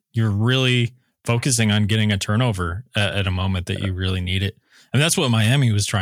you're really focusing on getting a turnover at, at a moment that yeah. you really need it, and that's what Miami was trying